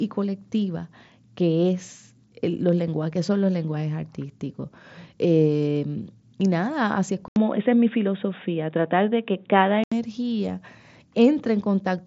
y colectiva, que es los lenguajes, son los lenguajes artísticos. Em, y nada, así es como, esa es mi filosofía, tratar de que cada energía entre en contacto